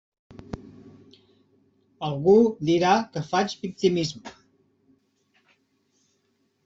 Algú dirà que faig victimisme.